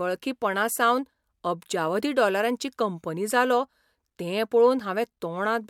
अनवळखीपणांसावन अब्जावधी डॉलरांची कंपनी जालो तें पळोवन हांवें तोंडांत